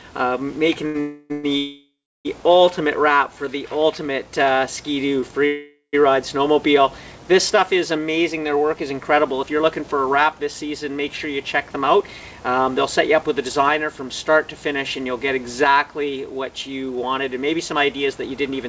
um, making the ultimate wrap for the ultimate uh, ski-doo free ride snowmobile. This stuff is amazing. Their work is incredible. If you're looking for a wrap this season, make sure you check them out. Um, they'll set you up with a designer from start to finish and you'll get exactly what you wanted and maybe some ideas that you didn't even